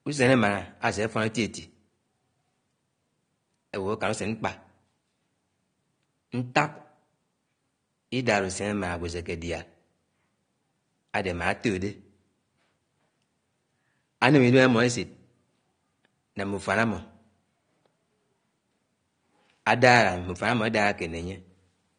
ùsén émáná asé àfón ètí-etí ewó akán úsén mkpã. Nták ìdárá ùsén émãná àgwò sé ké adẽ mán otódẽ áném ìdẽm àmó esit nè mmúfán amó, ádárá mmé ùfán amó édárá kéed né ánye,